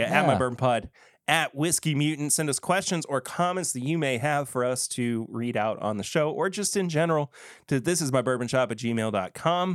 yeah. at my burn pod at Whiskey Mutant. Send us questions or comments that you may have for us to read out on the show or just in general to this is my bourbon shop at gmail.com.